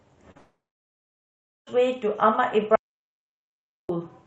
way to Ahmad Ibrahim School